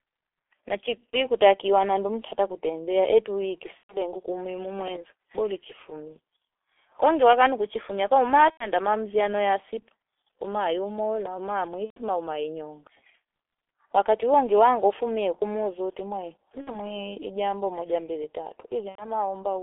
na chi kuti kutakiwa na mtu hata kutenndewa eti wi kisile nguku mwemu mwenza bodi chifumi kwengi wakano chifumi akaumasenda maamuziano nayo ya sipu kumayo umola mamwisuma umaenyonga wakati huo ngi wangu ufumie kumuzoti timai nimweii jambo imoja mbili tatu ivenamaomba